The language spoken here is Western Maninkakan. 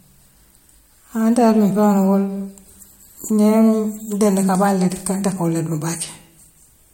Haa nte la duŋ fiŋool woolem ňiiŋ dendika baaleti ka nte ka woolu le duŋ baa ke